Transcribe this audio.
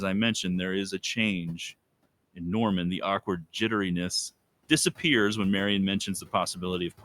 I mentioned, there is a change in Norman. The awkward jitteriness disappears when Marion mentions the possibility of